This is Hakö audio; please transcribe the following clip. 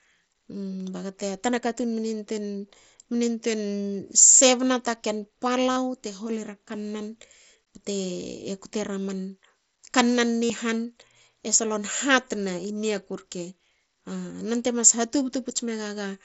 ba gate tana katun mne yantuen sebna palau te hol era kannan. e kotera kannan ni han. E solon hat ne i niaku rke nonte mas ha tubtu puts megaga